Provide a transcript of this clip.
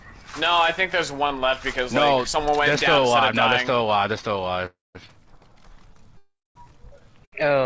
No, I think there's one left because no, like someone went down. Still alive. No, they're still alive. They're still alive. Oh